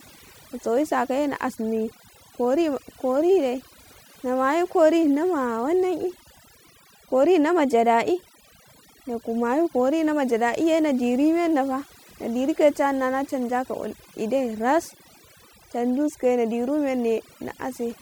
na soyisa ke na asni na kori ma dada ƃi na diri menhnafa nadiri kaya ca hna na canja ka idai rai canju sukaye nadiru mehnaye na aseƙ